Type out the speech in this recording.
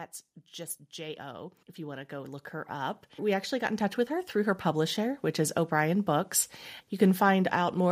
that's just J O if you want to go look her up. We actually got in touch with her through her publisher, which is O'Brien Books. You can find out more